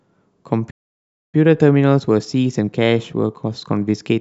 computer terminals were seized and cash was confiscated